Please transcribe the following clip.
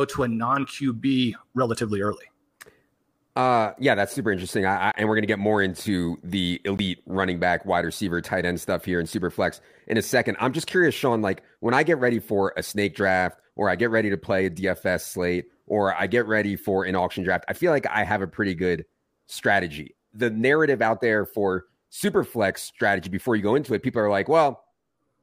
to a non QB relatively early. Uh, yeah, that's super interesting. I, I, and we're going to get more into the elite running back, wide receiver, tight end stuff here in super flex in a second. I'm just curious, Shawn, like when I get ready for a snake draft or I get ready to play a DFS slate or I get ready for an auction draft, I feel like I have a pretty good strategy. The narrative out there for Superflex strategy before you go into it, people are like, well,